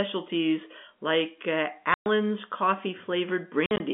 specialties like uh, Allen's coffee flavored brandy,